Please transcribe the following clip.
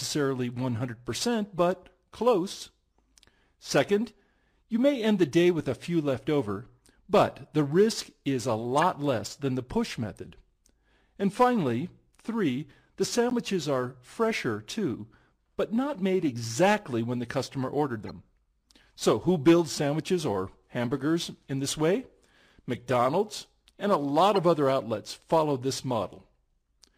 necessarily 100%, but close. Second, you may end the day with a few left over, but the risk is a lot less than the push method. And finally, three, the sandwiches are fresher too, but not made exactly when the customer ordered them. So who builds sandwiches or hamburgers in this way? McDonald's and a lot of other outlets follow this model.